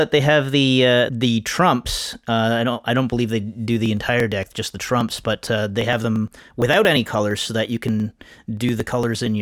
that they have the uh, the trumps. Uh, I don't I don't believe they do the entire deck, just the trumps, but uh, they have them without any colors, so that you can do the colors in